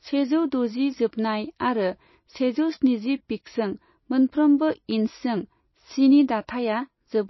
सेजौ द'जि जोबनाय आरो सेजौ स्निजि पिक्सजों मोनफ्रोमबो इन्चजों सिनि दाथाया